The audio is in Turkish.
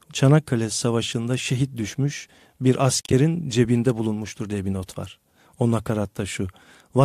Çanakkale Savaşı'nda şehit düşmüş bir askerin cebinde bulunmuştur diye bir not var. O nakaratta şu,